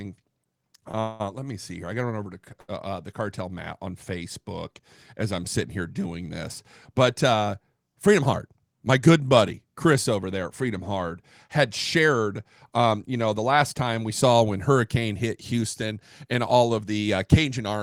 Uh, let me see here. I got to run over to uh, uh, the cartel mat on Facebook as I'm sitting here doing this. But uh, Freedom Heart, my good buddy Chris over there at Freedom Hard had shared, um, you know, the last time we saw when Hurricane hit Houston and all of the uh, Cajun